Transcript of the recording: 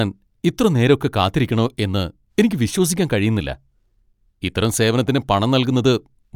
ഇത്ര നേരൊക്കെ കാത്തിരിക്കണോ എന്ന് എനിക്ക് വിശ്വസിക്കാൻ കഴിയുന്നില്ല! ഇത്തരം സേവനത്തിന് പണം നൽകുന്നത്